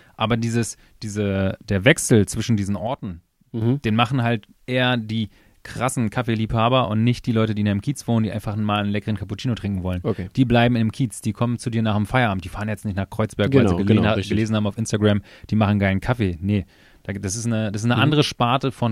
aber dieses, diese, der Wechsel zwischen diesen Orten, mhm. den machen halt eher die krassen Kaffeeliebhaber und nicht die Leute, die in einem Kiez wohnen, die einfach mal einen leckeren Cappuccino trinken wollen. Okay. Die bleiben im Kiez, die kommen zu dir nach dem Feierabend, die fahren jetzt nicht nach Kreuzberg, genau, weil sie genau, gelesen, genau, gelesen haben auf Instagram, die machen geilen Kaffee. Nee, das ist eine, das ist eine mhm. andere Sparte von